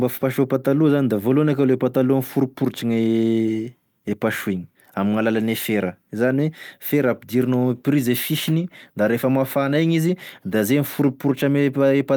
fipasoa pataloa zany da voalohany eky pataloha miforoporotry gny e pasoigny amign'alalane fera, zany oe fera ampidirinao ame prizy e fisiny da refa mafana igny izy da ze miforoporotry ame pa- e